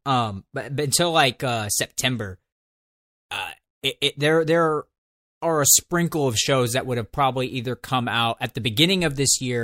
um, but, but until like uh September, uh, it, it there there are a sprinkle of shows that would have probably either come out at the beginning of this year